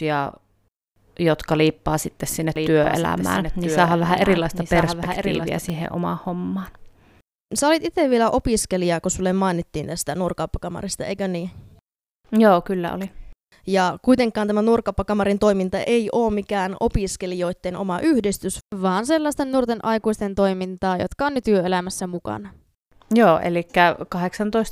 jotka liippaa sitten sinne työelämään, niin saadaan vähän erilaista perspektiiviä siihen omaan hommaan. Sä olit itse vielä opiskelija, kun sulle mainittiin tästä nurkauppakamarista, eikö niin? Joo, kyllä oli. Ja kuitenkaan tämä nurkapakamarin toiminta ei ole mikään opiskelijoiden oma yhdistys, vaan sellaisten nuorten aikuisten toimintaa, jotka on nyt työelämässä mukana. Joo, eli